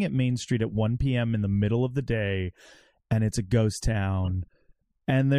at main street at 1 p.m in the middle of the day and it's a ghost town and